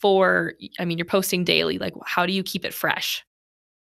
for i mean you're posting daily like how do you keep it fresh